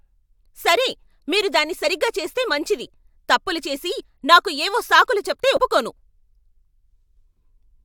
సరే, మీరు దాన్ని సరిగ్గా చేస్తే మంచిది. తప్పులు చేసి, నాకు ఏవో సాకులు చెప్తే ఒప్పుకోను.